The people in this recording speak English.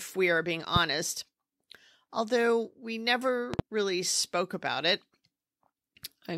if we are being honest, although we never really spoke about it. I'm